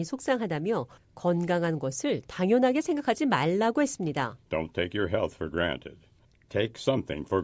속상하다며 건강한 것을 당연하게 생각하지 말라고 했습니다. Don't take your health for granted. Take something for